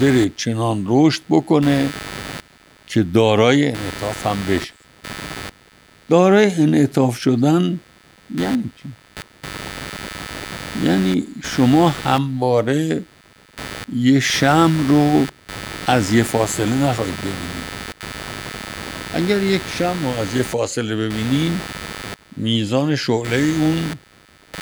چنان رشد بکنه که دارای انعطاف هم بشه دارای انعطاف شدن یعنی چی یعنی شما همواره یه شم رو از یه فاصله نخواهید ببینید اگر یک شم رو از یه فاصله ببینین میزان شعله اون